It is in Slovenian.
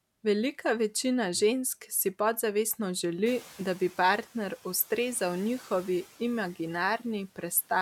Velika večina žensk si podzavestno želi, da bi partner ustrezal njihovi imaginarni prestavi